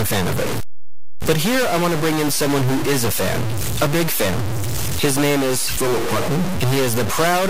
a fan of it. But here I want to bring in someone who is a fan, a big fan. His name is Philip Putnam, and he is the proud